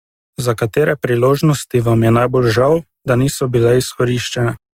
Za katere priložnosti vam je najbolj žal, da niso bile izkoriščene?